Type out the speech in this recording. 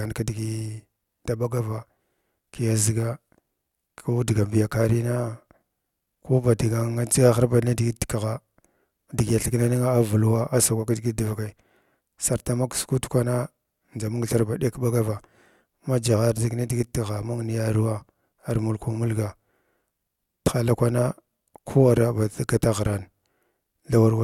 gana kidigii da ɓagava kiya zigaa koh dga mbiya kara ko ba diga adʒgar ba nidigit dkigha digi athkna nungha a vuluwa a sagwa kidigit drakai sarta maksa kad ndakwana ndʒa mung thir ba ɗek ɓagava ma dʒighar dʒig nidigitgha mung yaaruwa ar. Mulkum mulga tahala kwanan ko wara ba gata ghiran thaa war wa